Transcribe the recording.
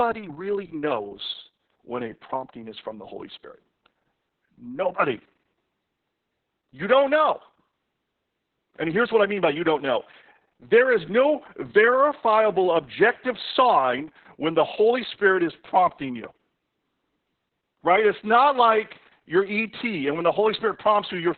really knows when a prompting is from the Holy Spirit. Nobody. You don't know. And here's what I mean by you don't know. There is no verifiable objective sign when the Holy Spirit is prompting you. Right? It's not like your ET and when the Holy Spirit prompts you, your